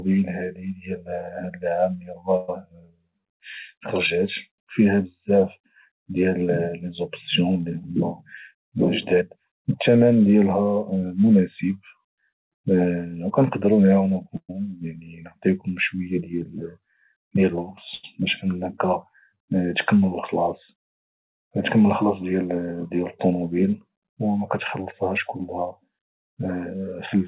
هادي ديال هاد العام يلاه خرجات وفيها بزاف ديال لي زوبسيون اللي هما جداد او الثمن ديالها مناسب او كنقدرو نعاونوكم يعني نعطيوك شوية ديال الوقت باش انك تكمل الخلاص ديال الطونوبيل مكتخلصهاش كلها في